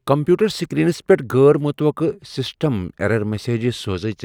computer سکرینس پیٹھ غٲر متوقع سسٹم ایرر میسجہِ سوُزیہ